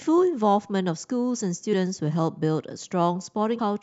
full involvement of schools and students will help build a strong sporting culture